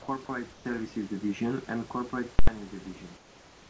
Corporate Services Division and Corporate Finance Division.